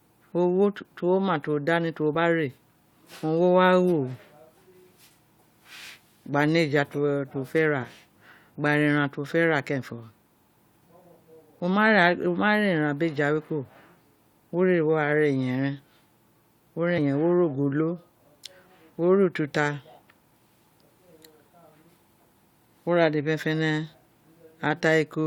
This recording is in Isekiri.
ogho ti wo wa tu wo danti wo ba ne owun wo wa gho gba na eja ti wo fe ra gba ra eran ti wo fe ra keren fo wo ma ra eran ti wo fe ra kuro wo re wo wa wa eyen ren wo na eyen wo ra ogolo wo ra ututa ra dede fene